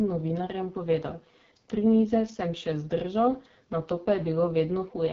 novinarjem povedal: "Tri nize sem še zdržal, nato pa je bilo vedno huje.